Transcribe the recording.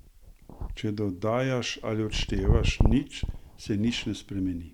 Če dodajaš ali odštevaš nič, se nič ne spremeni.